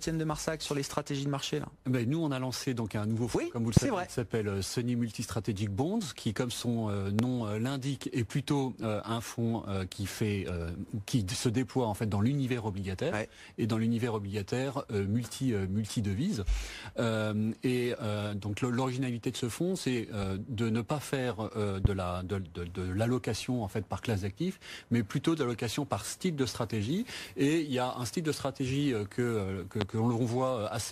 Étienne de Marsac, sur les stratégies de marché. Là. Eh ben, nous, on a lancé donc un nouveau fonds, comme vous le savez, qui s'appelle euh, Sony Multistrategic Bonds, qui, comme son euh, nom l'indique, est plutôt un fonds qui, fait, qui se déploie en fait dans l'univers obligataire et dans l'univers obligataire multi, multi devises. et donc l'originalité de ce fonds, c'est de ne pas faire de la de, l'allocation en fait par classe d'actifs, mais plutôt de l'allocation par style de stratégie. Et il y a un style de stratégie euh, euh, que, que, l'on voit assez